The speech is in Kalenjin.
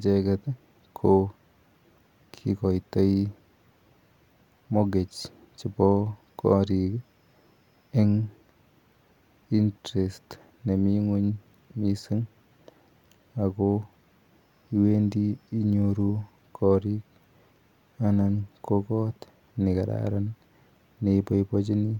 echeket kikoitai mogage chebo korik en interest nemii ng'uany missing ako iwendii inyoru korik anan ko kot nekararan neiboibochi